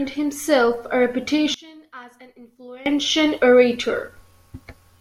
himself a reputation as an influential orator.